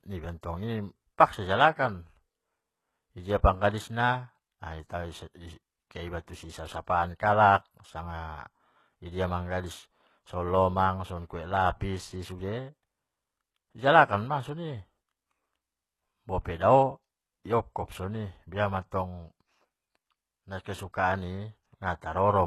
nantong i, terpaksa di jalakan isia panabusi na kehe iba tusi isapa-sapa an halal idia manggadis songon lomang, songon kue lapis sude, ijalakan ma sude bope dao di dokkop soni, biamattong kesukaan an i natar rorom.